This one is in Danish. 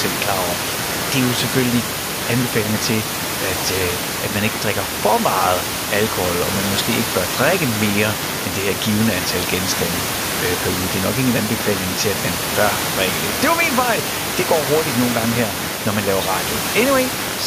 selv klar over det er jo selvfølgelig anbefalinger til, at, øh, at man ikke drikker for meget alkohol, og man måske ikke bør drikke mere end det her givende antal genstande øh, per uge. Det er nok ikke en anbefaling til, at man bør drikke det. Det var min fejl! Det går hurtigt nogle gange her, når man laver radio. Anyway,